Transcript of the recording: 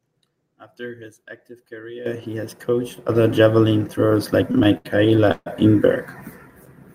After his active career he has coached other javelin throwers like Mikaela Ingberg.